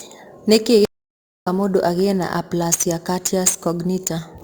Nĩ kĩĩ mũndũ agĩe na aplasia cutis congenita?